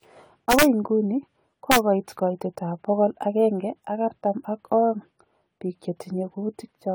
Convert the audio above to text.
Agoi inguni kogogoit koitet ab bogol agenge ak artam ak oong biik chetinye kuutik